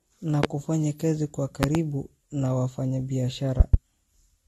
na kufanya kazi kwa karibu na wafanyabiashara